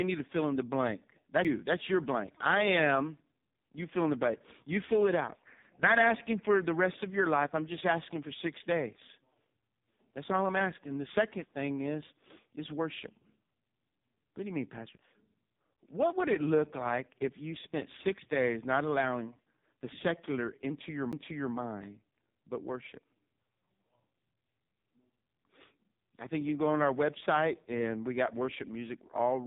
need to fill in the blank. That's you. That's your blank. I am. You fill in the blank. You fill it out. Not asking for the rest of your life. I'm just asking for six days. That's all I'm asking. The second thing is, is worship. What do you mean, Pastor? What would it look like if you spent six days not allowing the secular into your mind, but worship? I think you can go on our website and we got worship music all